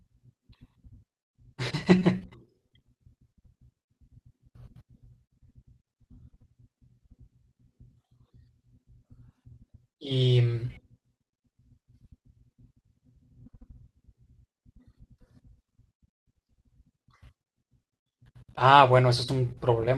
Y, mm, ah, bueno, eso es un problema,